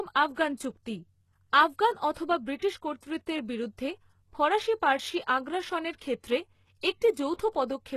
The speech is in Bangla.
আফগান চুক্তি, আফগান অথবা ব্রিটিশ কর্তৃত্বের বিরুদ্ধে ফরাসি পার্সি আগ্রাসনের ক্ষেত্রে একটি যৌথ পদক্ষেপের